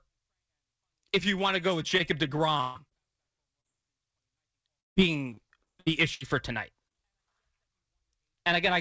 if you want to go with Jacob DeGrom being the issue for tonight. And again, I